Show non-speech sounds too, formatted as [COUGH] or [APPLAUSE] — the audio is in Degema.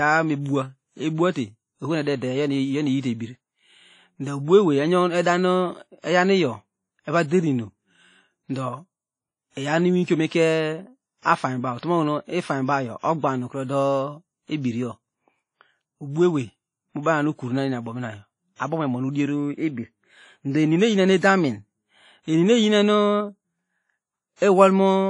edamebus ebuate ohom edeya iyonu ogit ebir ndo ubuatewey eny [UNINTELLIGIBLE] eda eyo evoderinum ndo iyaw nu inwiko mikie afamgbaw utomokunu ifamgbaw ogbanu odo ebirgo ubua ewey baman ukarnannuebaminago abokuru emonudie ebir ndo enimu eyimenudamin eninu eyimenu ewolokumu